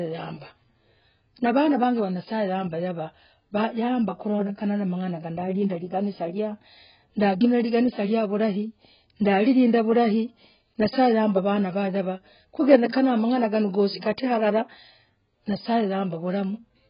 yambah navanavang yah nye'sa yambah yavaa mmba yambah kulondekena namang'ana yani ndaalindah liganisah liaya ndagimilah liganisah liaya vulai ndaalindah vulai nye'sa yambah vanaa vaa yavaah kuu genyekana mang'ana agah gosii get alalah nye'sa yambah vulamm